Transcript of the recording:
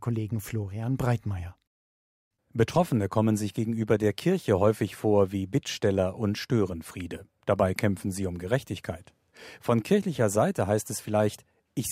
Florian Breitmeier. Betroffene kommen sich gegenüber der Kirche häufig vor wie Bittsteller und Störenfriede. Dabei kämpfen sie um Gerechtigkeit. Von kirchlicher Seite heißt es vielleicht, ich